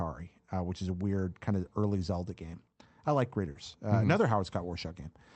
Atari, uh, which is a weird kind of early Zelda game. I like Raiders, uh, mm-hmm. another Howard Scott Warshaw game.